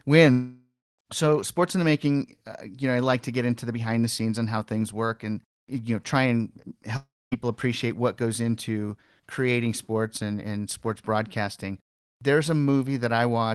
wins so sports in the making uh, you know i like to get into the behind the scenes on how things work and you know try and help people appreciate what goes into creating sports and, and sports broadcasting. There's a movie that I watched